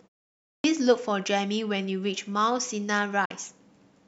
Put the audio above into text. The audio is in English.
please look for Jami when you reach Mount Sinai Rise